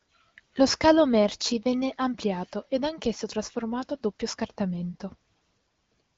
Lo scalo merci venne ampliato ed anch'esso trasformato a doppio scartamento.